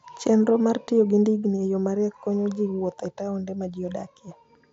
Chenro mar tiyo gi ndigni e yo mariek konyo ji wuotho e taonde ma ji odakie.